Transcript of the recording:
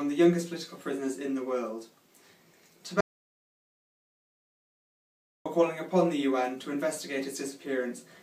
one of the youngest political prisoners in the world. Tibetans or calling upon the UN to investigate his disappearance